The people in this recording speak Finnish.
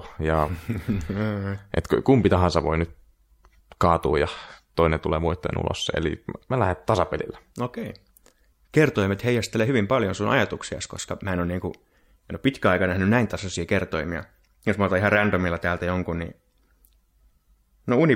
Ja, et kumpi tahansa voi nyt kaatua ja toinen tulee voittajan ulos. Eli mä lähden tasapelillä. Okei. Kertoimet heijastelee hyvin paljon sun ajatuksia, koska mä en ole, niin kuin, en ole pitkä aika nähnyt näin tasaisia kertoimia. Jos mä otan ihan randomilla täältä jonkun, niin... No